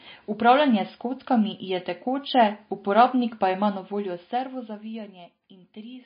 Upravljanje s kockami je tekoče, uporabnik pa ima na voljo servo zavijanje in tri